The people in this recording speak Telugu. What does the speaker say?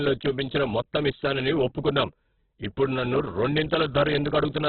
చూపించిన మొత్తం ఇస్తానని ఒప్పుకున్నాం. ఇప్పుడు నన్ను రెండింతలు ధర ఎందుకు అడుగుతున్నారు?